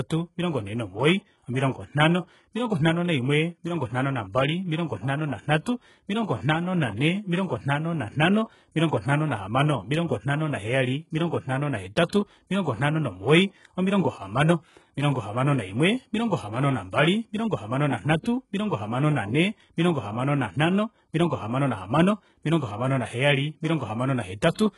omilongo nhee nomugoyi omilongo nhano omilongo nhano naimwe omilongo nhano nambali omilongo nhano nanhatu omilongo nhano nanhee omilongo nhano nanhano omilongo nhano nahamano omilongo nhano naheyali omilongo nhano nahetatu omilongo nhano nomugoyi omilongo hamano omilongo hamano omilongo hamano naimwe omilongo hamano nambali omilongo hamano nanhatu omilongo hamano nanhee omilongo hamano nanhano omilongo hamano nahamano omilongo hamano naheyali omilongo hamano nahetatu